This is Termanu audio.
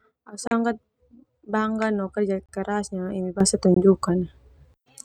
Au sangat bangga no kerja keras yang emi basa tunjukkan ah.